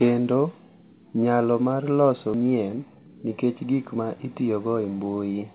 Kendo nyalo mar loso manyien nikech gik ma itiyogo e mbui.